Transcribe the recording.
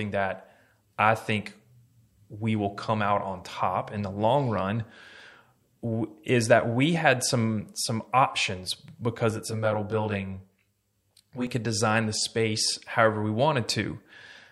that I think we will come out on top in the long run is that we had some some options because it's a metal building we could design the space however we wanted to